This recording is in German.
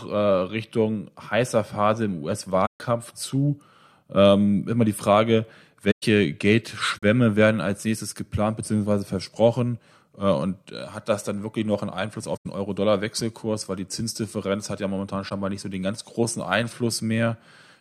äh, Richtung heißer Phase im US-Wahlkampf zu. Ähm, immer die Frage, welche Geldschwämme werden als nächstes geplant bzw. versprochen? Äh, und äh, hat das dann wirklich noch einen Einfluss auf den Euro-Dollar-Wechselkurs? Weil die Zinsdifferenz hat ja momentan scheinbar nicht so den ganz großen Einfluss mehr.